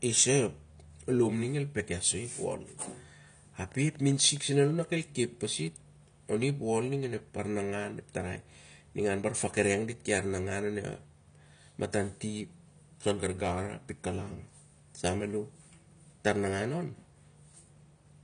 Isa ep lo'm ning el peke goi i ep wol ning. Api ep minsik sen alo na el kep pasi on i ep wd ning, onep harnangan. Ningan kai fangkereng dit ki arnangan on ep matantip, suan gargar, a pit kalang, ep sa malo dit arnangan on,